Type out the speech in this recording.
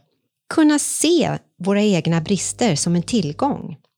Kunna se våra egna brister som en tillgång.